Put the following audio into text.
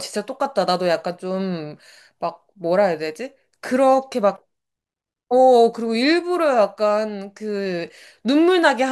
진짜 똑같다. 나도 약간 좀, 막, 뭐라 해야 되지? 그렇게 막, 어, 그리고 일부러 약간 그, 눈물 나게